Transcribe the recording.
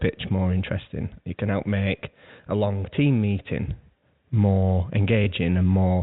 pitch more interesting. It can help make a long team meeting more engaging and more